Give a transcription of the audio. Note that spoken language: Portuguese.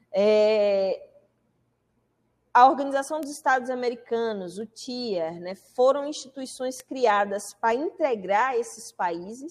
É, a Organização dos Estados Americanos, o TIER, né, foram instituições criadas para integrar esses países